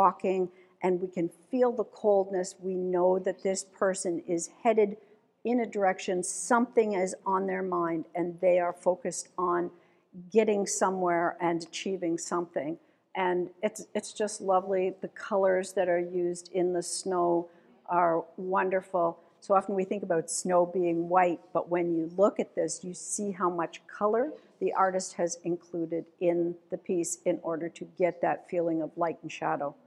walking, and we can feel the coldness. We know that this person is headed in a direction, something is on their mind, and they are focused on getting somewhere and achieving something. And it's, it's just lovely. The colors that are used in the snow are wonderful. So often we think about snow being white, but when you look at this, you see how much color the artist has included in the piece in order to get that feeling of light and shadow.